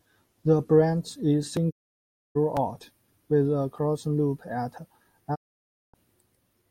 The branch is single throughout, with a crossing loop at